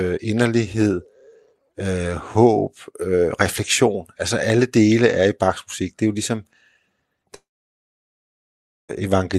inderlighed, øh, håb, øh, refleksion. Altså, alle dele er i Bachs musik. Det er jo ligesom,